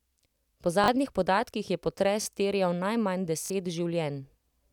Po zadnjih podatkih je potres terjal najmanj deset življenj.